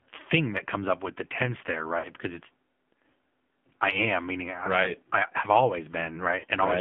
thing that comes up with the tense there, right? Because it's I am, meaning I, right. I have always been, right? And always